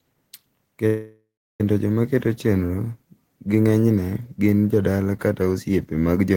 Kendo jomaketo chenro gi ng`enyne gin jodala kata osiepe mag